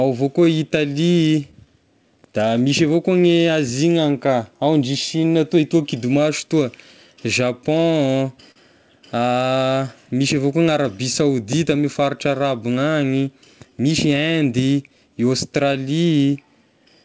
ao avao koa Italia, da misy avao koa ny Asia agny ka, ao ndry Chine toy toa kidy maso toa, Japon misy avao koa ny Arabie Saoudite ame faritra arabo gn'agny, misy Inde, e Australie,